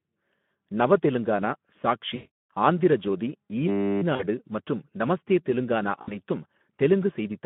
நவ தெலுங்கானா, சாக்ஷி, ஆந்திர ஜோதி, ஈனாடு மற்றும் நமஸ்தே தெலுங்கானா அனைத்தும் தெலுங்கு